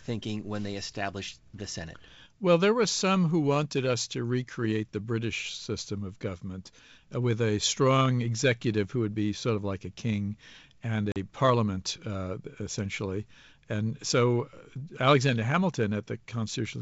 thinking when they established the Senate? Well, there were some who wanted us to recreate the British system of government uh, with a strong executive who would be sort of like a king and a parliament, uh, essentially, and so uh, Alexander Hamilton at the Constitutional